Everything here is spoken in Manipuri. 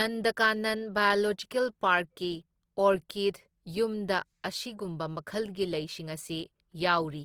ꯅꯟꯗꯀꯥꯅꯟ ꯕꯥꯏꯑꯣꯂꯣꯖꯤꯀꯦꯜ ꯄꯥꯔꯛꯀꯤ ꯑꯣꯔꯀꯤꯗ ꯌꯨꯝꯗ ꯑꯁꯤꯒꯨꯝꯕ ꯃꯈꯜꯒꯤ ꯂꯩꯁꯤꯡ ꯑꯁꯤ ꯌꯥꯎꯔꯤ꯫